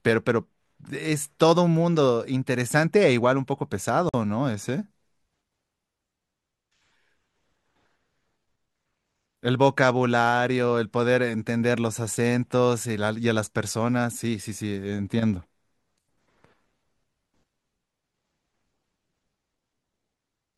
Pero, pero es todo un mundo interesante e igual un poco pesado, ¿no? Ese. El vocabulario, el poder entender los acentos y, la- y a las personas. Sí, sí, sí, entiendo.